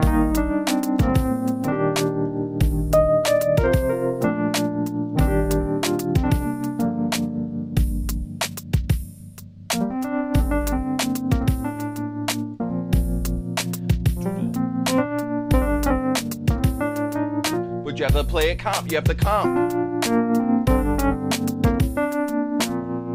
But you have to play a comp. You have to comp.